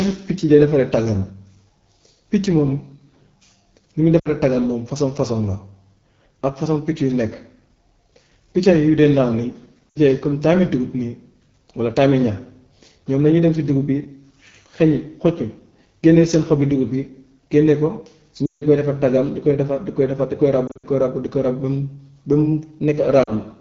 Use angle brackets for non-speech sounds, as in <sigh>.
la <noise> picc di defaree taggam, picc moom <noise> ni muy defaree taggam moom fasoŋ fasoom la ak façon picc yu nekk. Picca yu dee naaw nii picca yi comme time mi dugub ni <noise> walla time mi ñax ñoom dañuy def si dugub bi xëy xocc génnee seen xobi dugub bi, génne ko <noise> su ko defar taggam di koy defar di koy defar di koy ràbb di koy ràbb di koy ràbb di koy ràbb ba mu ba mu nekk round